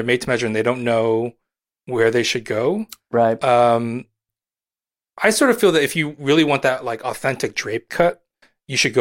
made to measure and they don't know where they should go. Right. Um, I sort of feel that if you really want that like authentic drape cut, you should go